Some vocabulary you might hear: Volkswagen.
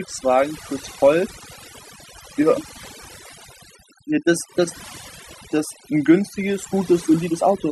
Volkswagen fürs Volk. Ja. ja das, das, das ein günstiges, gutes, solides Auto.